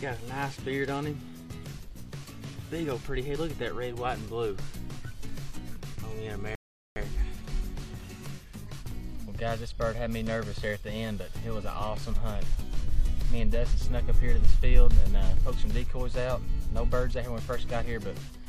got a nice beard on him. Big old pretty head. Look at that red, white, and blue. Only in America. Guys, this bird had me nervous there at the end, but it was an awesome hunt. Me and Dustin snuck up here to this field and uh, poked some decoys out. No birds out here when we first got here, but